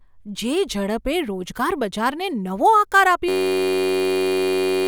જે ઝડપે રોજગાર બજારને નવો આકાર આપી આશ્ચર્યજનક